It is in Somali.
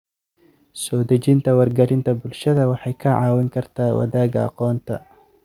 Soo dhejinta wargelinta bulshada waxay kaa caawin kartaa wadaagga aqoonta.